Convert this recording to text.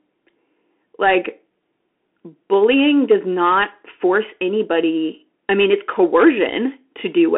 Like, bullying does not force anybody I mean, it's coercion to do